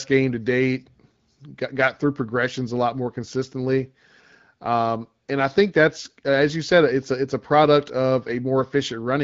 game to date. Got, got through progressions a lot more consistently. Um, and I think that's as you said, it's a it's a product of a more efficient running